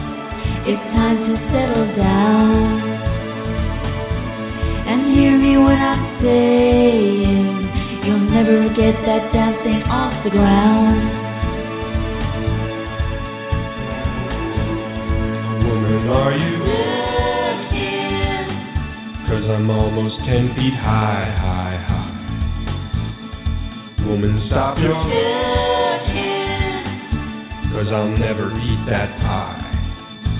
It's time to settle down. And hear me when I'm saying you'll never get that damn thing off the ground. Woman, are you? Cause I'm almost ten feet high, high, high. Woman, stop your cooking. Cause I'll never eat that pie.